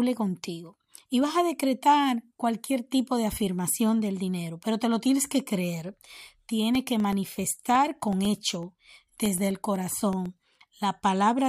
contigo. Y vas a decretar cualquier tipo de afirmación del dinero, pero te lo tienes que creer. Tiene que manifestar con hecho desde el corazón. La palabra